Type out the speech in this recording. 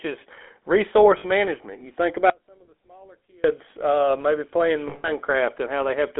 teaches resource management. You think about kids uh, maybe playing Minecraft and how they have to